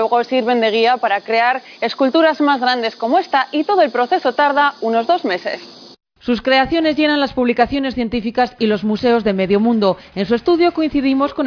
luego sirven de guía para crear esculturas más grandes como esta y todo el proceso tarda unos dos meses. Sus creaciones llenan las publicaciones científicas y los museos de medio mundo. En su estudio coincidimos con